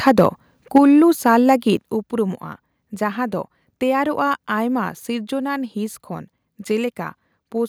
ᱫᱚ ᱠᱩᱞᱞᱩ ᱥᱟᱞ ᱞᱟᱹᱜᱤᱫ ᱩᱨᱩᱢᱚᱜᱼᱟ, ᱡᱟᱦᱟᱸ ᱫᱚ ᱛᱮᱭᱟᱨᱚᱜᱼᱟ ᱟᱭᱢᱟ ᱥᱤᱨᱡᱚᱱᱟᱱ ᱦᱤᱸᱥ ᱠᱷᱚᱱ ᱡᱮᱞᱮᱠᱟ